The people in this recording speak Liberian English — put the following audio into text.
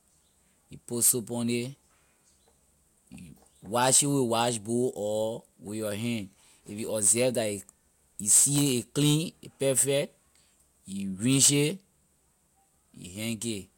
you put soap on it you wash it with washboard or with your hand if you observe that you see it a clean a perfect you rinse it you hang it.